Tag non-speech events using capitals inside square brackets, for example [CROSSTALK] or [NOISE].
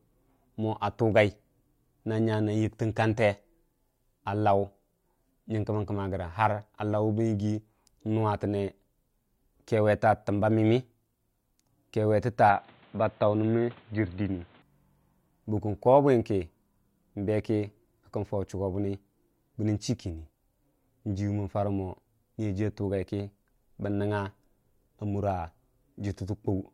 a tugai na nya nang yəktən kante alau nyənke mən kəmma rəgən [UNINTELLIGIBLE] wubən yigii nuwa tənne kewata təmba mə yəmi kewetəttə ba tau nən mə jər dəni bukkən kowobwing kə be jau chuugo bʊni bənən chii kinin njiwu mən garə mo niyajiwu a tugai kə bən nənnya mura jittə tə kwuu